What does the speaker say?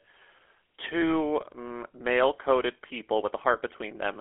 two um, mm, male coded people with a heart between them.